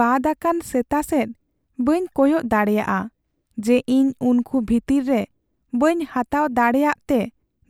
ᱵᱟᱫ ᱟᱠᱟᱱ ᱥᱮᱛᱟ ᱥᱮᱫ ᱵᱟᱹᱧ ᱠᱚᱭᱚᱜ ᱫᱟᱲᱮᱭᱟᱜᱼᱟ ᱡᱮ ᱤᱧ ᱩᱱᱠᱩ ᱵᱷᱤᱛᱤᱨ ᱨᱮ ᱵᱟᱹᱧ ᱦᱟᱛᱟᱣ ᱫᱟᱲᱮᱭᱟᱜᱼᱛᱮ